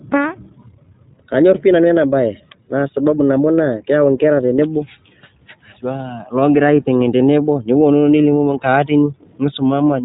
Kaanyor pii nanu ena baye na sababu naabo naa eyau nkerra tenebo loogira aiteng'ene teneboo newuonu niniyuyu nkaatini ,nisomama